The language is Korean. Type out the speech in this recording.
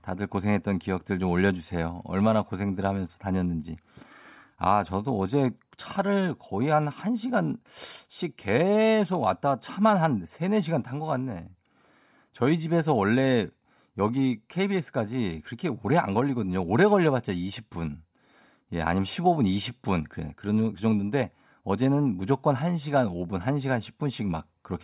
다들 고생했던 기억들 좀 올려주세요. 얼마나 고생들 하면서 다녔는지. 아, 저도 어제 차를 거의 한 1시간씩 계속 왔다 차만 한 3, 4시간 탄 것 같네. 저희 집에서 원래 여기 KBS까지 그렇게 오래 안 걸리거든요. 오래 걸려봤자 20분. 예, 아니면 15분, 20분. 그래. 그런, 그 정도인데 어제는 무조건 1시간 5분, 1시간 10분씩 막 그렇게